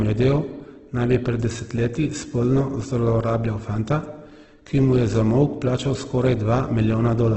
medijev naj bi pred desetletji spolno zlorabljal fanta, ki mu je za molk plačal skoraj dva milijona